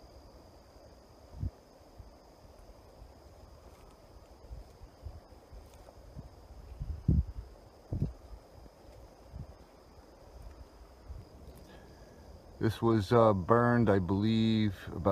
This was uh, burned, I believe, about